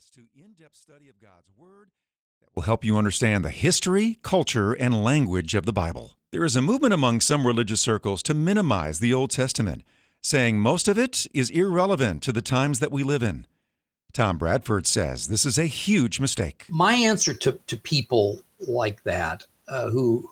will help you understand the history, culture, and language of the Bible. There is a movement among some religious circles to minimize the Old Testament, saying most of it is irrelevant to the times that we live in. Tom Bradford says this is a huge mistake. My answer to, to people like that uh, who